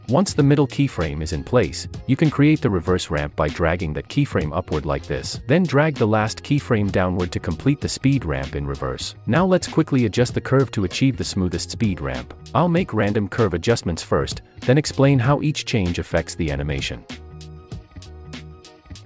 Once the middle keyframe is in place, you can create the reverse ramp by dragging that keyframe upward like this. Then drag the last keyframe downward to complete the speed ramp in reverse. Now let's quickly adjust the curve to achieve the smoothest speed ramp. I'll make random curve adjustments first, then explain how each change affects the animation.